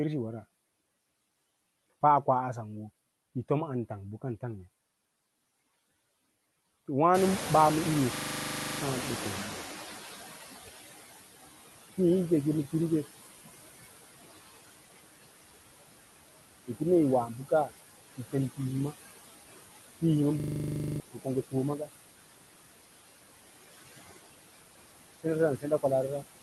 kveẽresiwara paa kwa asa wo yí tom am tang bəkan tangya, wa’na ɓaa ma irím sǎǎd ɓə təənara kwiĩ yi keke ma tini kwe ete mee yí wa bəka yi kem ki yi hima pəyi hima ngə ko ngə toonaaga senda səra ndə senda kwalaari rau,